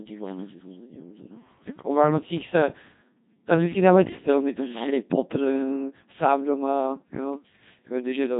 těch Vánocích moc nedívám teda. Tak o Vánocích se, tam vždycky dávají ty filmy, takže Harry Potter, sám doma, jo. Jako když mě